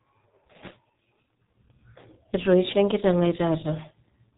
Eroishie enkiteng aai taata.